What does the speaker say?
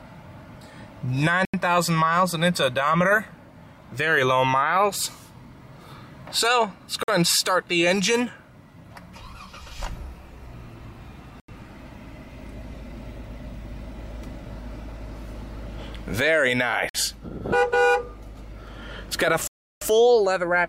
9,000 miles on its odometer. Very low miles. So, let's go ahead and start the engine. Very nice got a full leather wrapped